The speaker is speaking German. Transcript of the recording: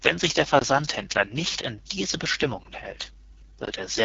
Wenn sich der Versandhändler nicht an diese Bestimmungen hält, wird er